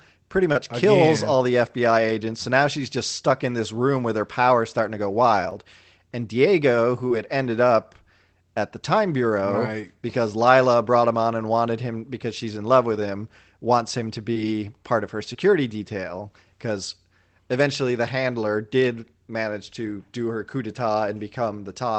Pretty much kills Again. all the FBI agents, so now she's just stuck in this room with her powers starting to go wild and Diego, who had ended up at the Time Bureau right. because Lila brought him on and wanted him because she's in love with him, wants him to be part of her security detail because eventually the handler did manage to do her coup d'etat and become the top